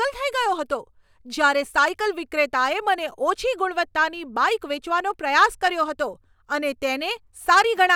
થઈ ગયો હતો જ્યારે સાયકલ વિક્રેતાએ મને ઓછી ગુણવત્તાની બાઈક વેચવાનો પ્રયાસ કર્યો હતો અને તેને સારી